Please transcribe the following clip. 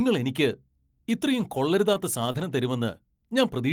നിങ്ങൾ എനിക്ക് ഇത്രയും കൊള്ളരുതാത്ത സാധനം തരുമെന്ന് ഞാൻ